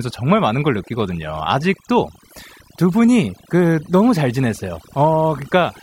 정말 많은 걸 느끼거든요. 아직도 두 분이 그 너무 잘 지내세요. 어, 그러니까,